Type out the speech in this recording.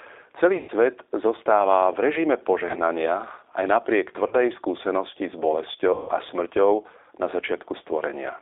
Celý svet zostáva v režime požehnania aj napriek tvrdej skúsenosti s bolesťou a smrťou na začiatku stvorenia.